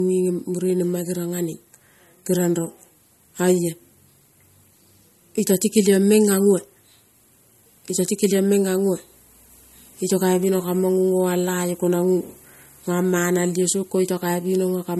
munge ngem mure nema geriong aneng geriong rong oia. Iota ti keliang meng angoa. Iota ti kiliang meng angoa. Iota kavina kamang ngo, ngoal iaio ko nango ngang manal io song ko iota kaivin nga